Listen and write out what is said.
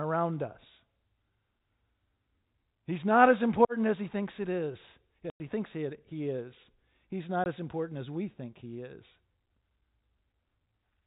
around us. He's not as important as he thinks it is, as he thinks he, he is. He's not as important as we think he is.